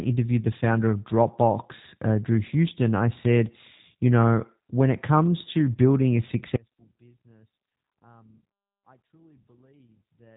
interviewed the founder of Dropbox, uh, Drew Houston, I said, you know, when it comes to building a successful business, um, I truly believe that